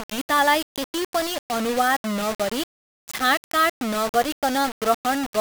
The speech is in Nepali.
गीतालाई केही पनि अनुवाद नगरी छाटँकाटँ नगरिकन ग्रहण